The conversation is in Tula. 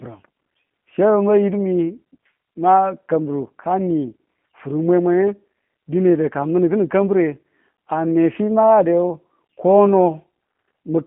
chi ayo ma yidi me ma kamburu kani furu mwe mwe ne dine du ka minu ki̱ni kambureng a ne fi ma ya duwe kono mi